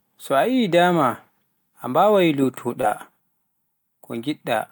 so yii dama a mbawai latooɗa ko ngiɗɗa.